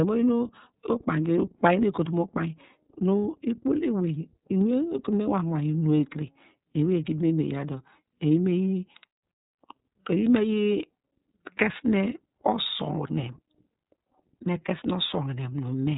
komu oyin nu ukpany nu ekotun mu ukpainy nu ikpol ewey inu okunu mi wane wing inu ekire, ewey egidi me miya dor eyi me kesine osovogine nu me,